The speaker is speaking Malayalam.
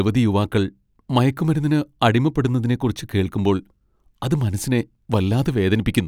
നിരവധി യുവാക്കൾ മയക്കുമരുന്നിന് അടിമപ്പെടുന്നതിനെക്കുറിച്ച് കേൾക്കുമ്പോൾ അത് മനസ്സിനെ വല്ലാതെ വേദനിപ്പിക്കുന്നു.